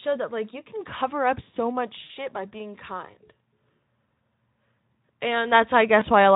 show that like you can cover up so much shit by being kind. And that's, I guess, why a lot